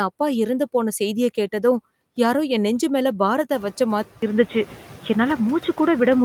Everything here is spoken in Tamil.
அப்பா இறந்துபோன செய்திய கேட்டதும் யாரோ என் நெஞ்சு மேல பாரத்தை வச்ச மாதிரி இருந்துச்சு, என்னால மூச்சு கூட விட முடியல